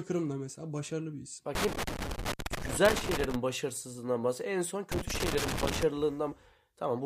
soykırım da mesela başarılı bir isim. Bak hep güzel şeylerin başarısızlığından bahsediyor. En son kötü şeylerin başarılığından tamam